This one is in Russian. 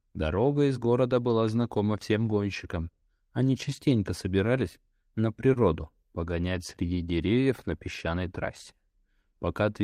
Дорога из города была знакома всем гонщикам. Они частенько собирались на природу, погонять среди деревьев на песчаной трассе. Пока